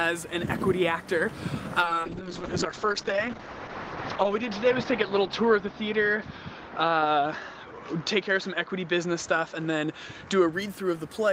as an equity actor. Um, is our first day. All we did today was take a little tour of the theater, uh, take care of some equity business stuff, and then do a read through of the play